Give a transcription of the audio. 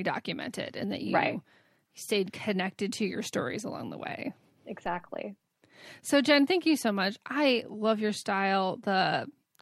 documented and that you right. stayed connected to your stories along the way. Exactly. So Jen, thank you so much. I love your style. The